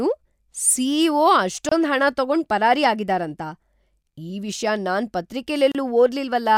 CEO. ಅಷ್ಟೊಂದ್ ಹಣ ತಗೊಂಡ್ ಪರಾರಿ ಆಗಿದಾರಂತ?! ಈ ವಿಷ್ಯ ನಾನ್ ಪತ್ರಿಕೆಲೆಲ್ಲೂ ಓದ್ಲಿಲ್ವಲ,